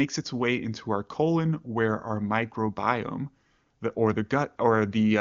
makes its way into our colon, where our microbiome, the, or the gut, or the